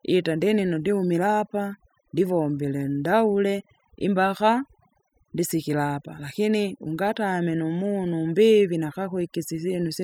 itandininu ndiumira apa ndivombile ndaule, imbaka? Ndisikira apa lakini ungatamwe numunu umbivi nakakwikisi lino